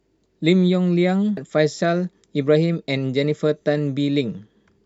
Lim Yong Liang Muhammad Faishal Ibrahim and Jennifer Tan Bee Leng